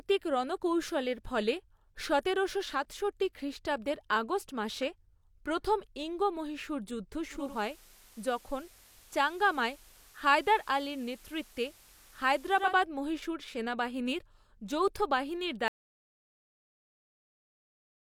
রণকৌশলের ফলে সতেরোশো সাতষট্টি খ্রিষ্টাব্দের আগস্ট মাসে প্রথম ইঙ্গ মহীশূর যুদ্ধ শুরু হয় যখন চাঙ্গামায় হায়দার আলীর নেতৃত্বে হায়দরাবাদ মহীশূর সেনাবাহিনীর যৌথ বাহিনীর দ্বারা আক্রমণ